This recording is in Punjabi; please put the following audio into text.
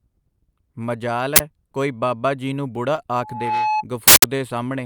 ਮਜਾਲ ਐ ਕੋਈ ਬਾਬਾ ਜੀ ਨੂੰ ਬੁੜ੍ਹਾ ਆਖ ਦੇਵੇ ਗ਼ਫੂੁਰ ਦੇ ਸਾਹਮਣੇ.